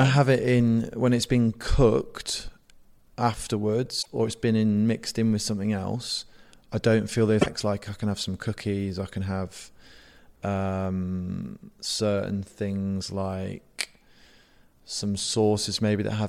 I have it in when it's been cooked afterwards or it's been in mixed in with something else, I don't feel the effects. Like I can have some cookies, I can have um, certain things like some sauces maybe that have